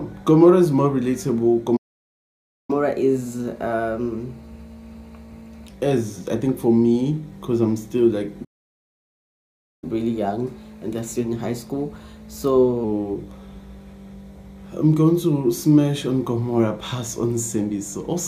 Gomora is more relatable. Gomora is um as I think for me because I'm still like really young and they're still in high school, so I'm going to smash on Gomora, pass on Sembiso. Also, oh,